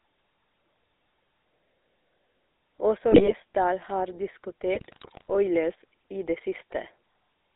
Også Gjesdal har diskutert Oilers i det siste.